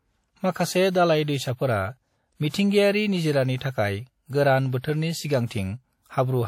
माखासे दालाय दैसाफोरा मिथिंगायारि निजिरानि थाखाय गोरान बोथोरनि सिगांथिं हाब्रु